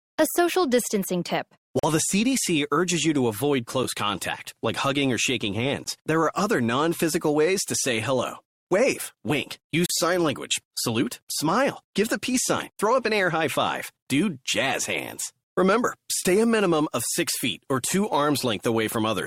A social distancing tip. While the CDC urges you to avoid close contact, like hugging or shaking hands, there are other non physical ways to say hello. Wave, wink, use sign language, salute, smile, give the peace sign, throw up an air high five, do jazz hands. Remember, stay a minimum of six feet or two arms length away from others